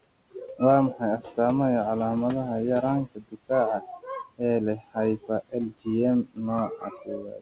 Waa maxay astamaha iyo calaamadaha yaranka difaca ee leh hyper IgM nooca kowwaad?